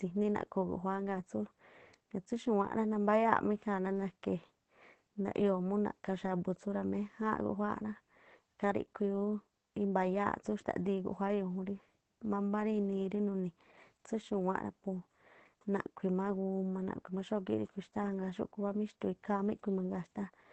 tsi̱ní na̱ꞌkhuu̱n guꞌjuáá. Ngaa tsú xu̱wáán rá nambáyáa̱ má ikhaa̱ na̱ke̱ raꞌyoo̱ mú na̱ꞌkha̱ xa̱bu̱ tsú ra̱méjáánꞌ guꞌjuááꞌ rá. Ikhaa ríꞌkhui̱ ú imbáyaaꞌ tsú xtaꞌdiin guꞌjuáá e̱yo̱o̱ jún rí mámbá ri inii rí nuni̱ tsú xu̱wáán rá pu naꞌkhui̱ má guma naꞌkhui̱ má xógíꞌ ríꞌkhui̱ xtáa̱ jma̱a ngaa̱ xúꞌkhu̱ má míxtuun ikhaa má iꞌkhui̱ mangaa̱ xtáa̱